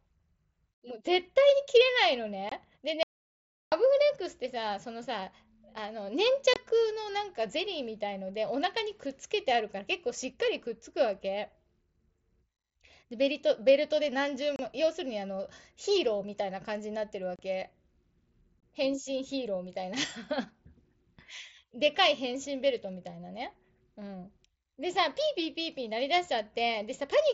もう絶対に切れないのね。でね、アブフレックスってさ、そのさ、あの、粘着のなんかゼリーみたいのでお腹にくっつけてあるから結構しっかりくっつくわけ。で、ベリト、ベルトで何重も、要するにあの、ヒーローみたいな感じになってるわけ。変身ヒーローみたいな。でかい変身ベルトみたいなね。うん。でさ、ピーピーピーピー鳴り出しちゃって、でさ、パ